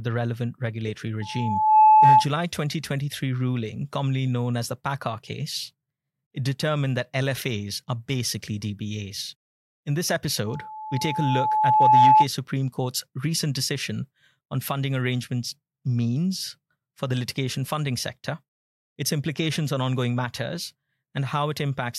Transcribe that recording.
the relevant regulatory regime. In a July 2023 ruling, commonly known as the PACCAR case, it determined that LFAs are basically DBAs. In this episode, we take a look at what the UK Supreme Court's recent decision on funding arrangements means for the litigation funding sector, its implications on ongoing matters, and how it impacts